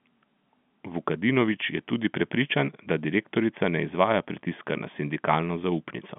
Vukadinovič je tudi prepričan, da direktorica ne izvaja pritiska na sindikalno zaupnico.